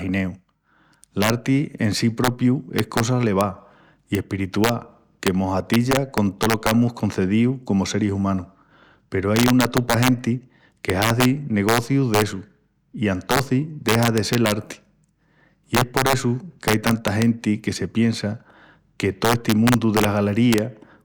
tragineu. L'arti, en sí propiu, es cosa alevá i espiritual que mos atilla con tolo qu'amus concedíu comu seris umanus, peru ai una tupa genti que hazi negociu d'essu i antocis dexa de sel arti. I es por essu qu'ai tanta genti que se piensa que tó esti mundu delas galerías